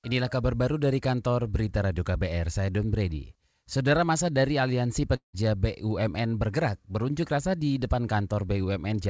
Inilah kabar baru dari kantor Berita Radio KBR, saya Don Brady. Saudara masa dari Aliansi Pekerja BUMN Bergerak berunjuk rasa di depan kantor BUMN